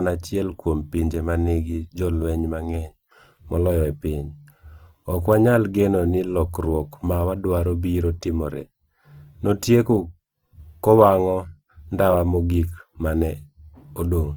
en achiel kuom pinje ma nigi jolweny mang'eny moloyo e piny, ok wanyal geno ni lokruok ma wadwaro biro timore, notieko kowang'o ndawa mogik ma ne odong'.